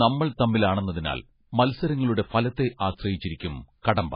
നമ്മൾ തമ്മിലാണെന്നതിനാൽ മൽസരങ്ങളുടെ ഫലത്തെ ആശ്രയിച്ചിരിക്കും കടമ്പ